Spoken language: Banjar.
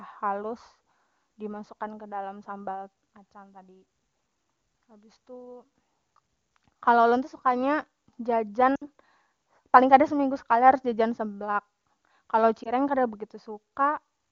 halus dimasukan kedalam sambal acan tadi, habis tu kalo ulun tu sukanya jajan paling kada seminggu sekali harus jajan seblak kalo cireng kada begitu suka